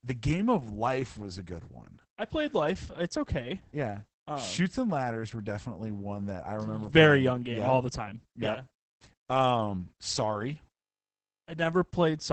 the game of life was a good one. I played life. It's okay. Yeah. Shoots um, and ladders were definitely one that I remember. Very playing. young game, yep. all the time. Yep. Yeah. Um, sorry. I never played